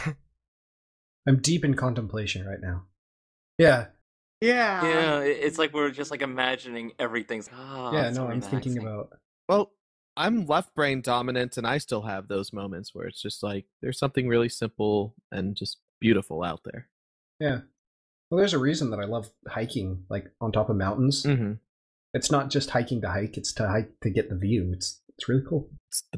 I'm deep in contemplation right now. Yeah. Yeah. Yeah, it's like we're just like imagining everything's. Oh, yeah, no, relaxing. I'm thinking about. Well, I'm left brain dominant and I still have those moments where it's just like there's something really simple and just beautiful out there. Yeah. Well, there's a reason that I love hiking like on top of mountains. Mm-hmm. It's not just hiking to hike; it's to hike to get the view. It's it's really cool. It's the